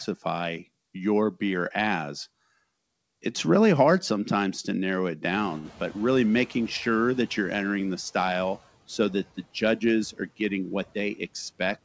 classify your beer as, it's really hard sometimes to narrow it down, but really making sure that you're entering the style so that the judges are getting what they expect